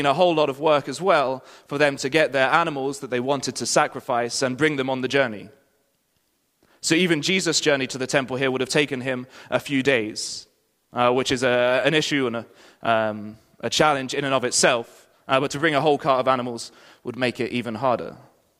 a whole lot of work as well for them to get their animals that they wanted to sacrifice and bring them on the journey. So even Jesus' journey to the temple here would have taken him a few days, uh, which is a, an issue and a, um, a, challenge in and of itself. Uh, but to bring a whole cart of animals would make it even harder.